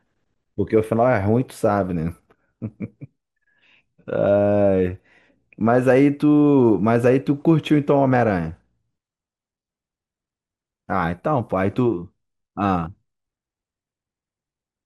Porque o final é ruim, tu sabe, né? Ai. Mas aí tu. Mas aí tu curtiu então Homem-Aranha. Ah, então, pô, aí tu. Ah,